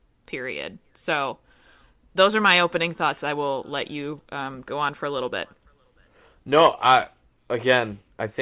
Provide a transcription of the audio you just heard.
period. So those are my opening thoughts. I will let you um, go on for a little bit. No, I again, I think